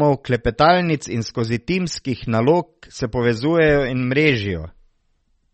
klepetalnic in skozi timskih nalog se povezujejo in mrežijo.